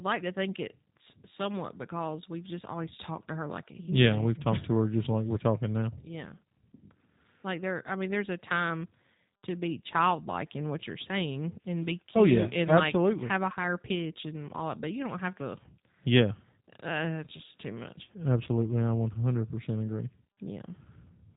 like to think it's somewhat because we've just always talked to her like a human. Yeah, we've talked to her just like we're talking now. Yeah. Like there I mean there's a time to be childlike in what you're saying and be cute oh, yeah. and Absolutely. like have a higher pitch and all that, but you don't have to Yeah. Uh, just too much. Absolutely. I 100% agree. Yeah.